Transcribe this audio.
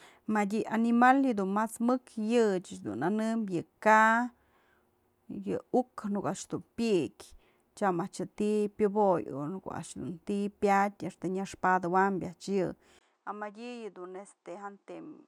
Mëdyë animal yëdun mas mëk yë ëch dun nënëm ka'a, yë uk në ko'o a'ax jedun pyë'ëk tyam a'ax je'e ti'i pyoboyë o në ko'o a'ax dun ti'i pyadyë axtë nyaspadëwam a'ax yë, a mëdyë yëdun este jantëm,